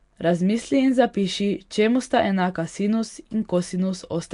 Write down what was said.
Razmisli in zapiši, čemu sta enaka sinus in kosinus